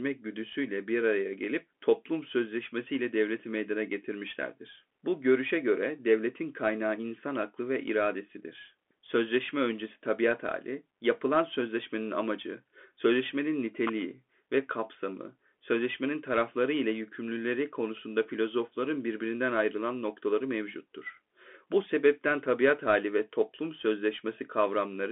güdüsüyle bir araya gelip toplum sözleşmesiyle devleti meydana getirmişlerdir. Bu görüşe göre devletin kaynağı insan aklı ve iradesidir. Sözleşme öncesi tabiat hali, yapılan sözleşmenin amacı, sözleşmenin niteliği ve kapsamı, sözleşmenin tarafları ile yükümlüleri konusunda filozofların birbirinden ayrılan noktaları mevcuttur. Bu sebepten tabiat hali ve toplum sözleşmesi kavramları